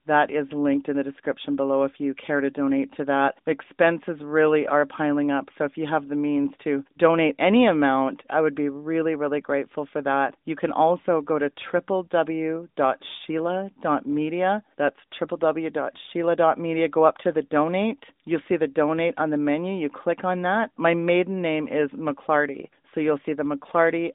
that is linked in the description below if you care to donate to that. Expenses really are piling up. So if you have the means to donate any amount, I would be really, really grateful for that. You can also go to www.sheila.media. That's www.sheila.media. Go up to the donate. You'll see the donate on the menu menu, you click on that. My maiden name is McClarty. So you'll see the McClarty